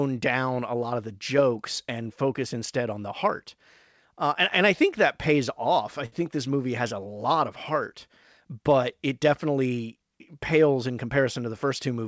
down a lot of the jokes and focus instead on the heart, uh, and, and I think that pays off. I think this movie has a lot of heart, but it definitely pales in comparison to the first two